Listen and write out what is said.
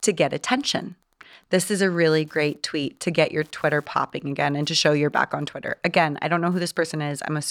to get attention. This is a really great tweet to get your Twitter popping again and to show you're back on Twitter. Again, I don't know who this person is. I'm